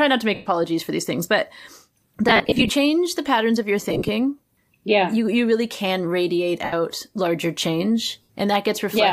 trying not to make apologies for these things, but that if you change the patterns of your thinking, yeah, you you really can radiate out larger change, and that gets reflected